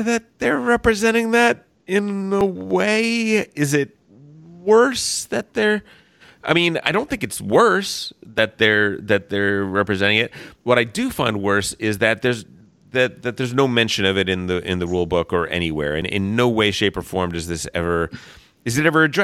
that they're representing that? in a way. Is it worse that they're? I mean, I don't think it's worse that they're that they're representing it. What I do find worse is that there's that that there's no mention of it in the in the rule book or anywhere, and in no way, shape, or form does this ever is it ever